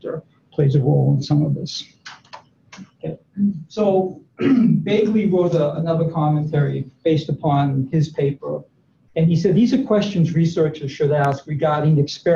plays a role in some of this. Okay. So Bagley wrote a, another commentary based upon his paper, and he said these are questions researchers should ask regarding experimental